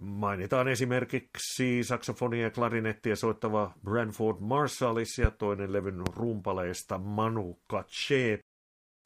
Mainitaan esimerkiksi saksofonia ja klarinettia soittava Branford Marsalis ja toinen levyn rumpaleista Manu Katché.